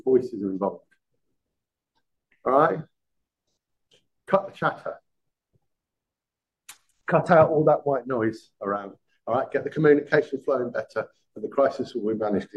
voices are involved. All right cut the chatter. Cut out all that white noise around. All right, get the communication flowing better, and the crisis will be managed